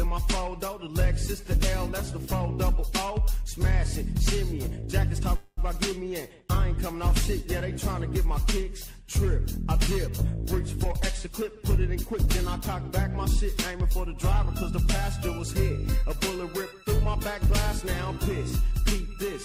in my though. The Lexus, the L, that's the 4 double O. Smashing, shimmying, jackets talk about give me in. I ain't coming off shit, yeah, they trying to get my kicks. Trip, I dip, reach for extra clip, put it in quick, then I cock back my shit, aiming for the driver, cause the passenger was hit. A bullet ripped through my back glass, now I'm pissed. Peep this,